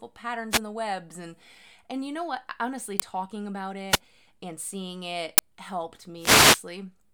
patterns in the webs and and you know what honestly talking about it and seeing it helped me immensely.